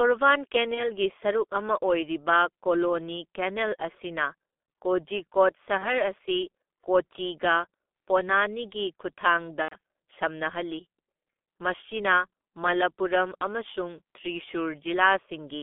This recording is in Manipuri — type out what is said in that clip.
ꯇꯣꯔꯕꯥꯟ ꯀꯦꯅꯦꯜꯒꯤ ꯁꯔꯨꯛ ꯑꯃ ꯑꯣꯏꯔꯤꯕ ꯀꯣꯅꯣꯂꯤ ꯀꯦꯅꯦꯜ ꯑꯁꯤꯅ ꯀꯣꯓꯤꯀꯣꯗ ꯁꯍꯔ ꯑꯁꯤ ꯀꯣꯆꯤꯒ ꯄꯣꯟꯅꯅꯤꯒꯤ ꯈꯨꯠꯊꯥꯡꯗ ꯁꯝꯅꯍꯜꯂꯤ, ꯃꯁꯤꯅ ꯃꯂꯄꯨꯔꯝ ꯑꯃꯁꯨꯡ ꯊ꯭ꯔꯤꯁꯨꯔ ꯖꯤꯂꯥꯁꯤꯡꯒꯤ